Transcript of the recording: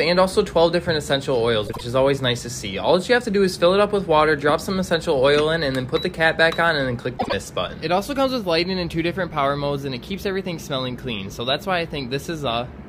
and also 12 different essential oils, which is always nice to see. All that you have to do is fill it up with water, drop some essential oil in, and then put the cap back on and then click the mist button. It also comes with lighting in two different power modes and it keeps everything smelling clean, so that's why I think this is a